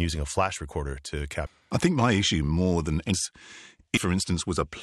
using a flash recorder to capture I think my issue more than is for instance, was a